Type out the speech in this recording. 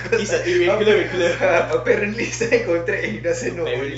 appa~ apparently sign contract and he doesn't know about it